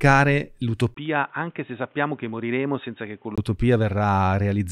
l'utopia anche se sappiamo che moriremo senza che quell'utopia verrà